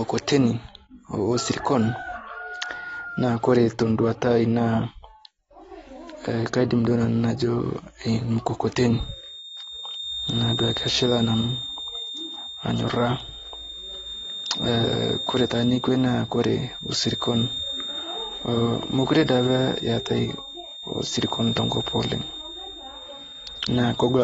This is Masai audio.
mkokoteni osirkon naa kore tenduata ai naa kaidim duo nanu najo emkokoteni naaduake ashilaa nanu anyoraa. Eh kore taa nekwe naa kore osirkon, mokure dei apa eatae osirkon tenkop oleng' naa kogol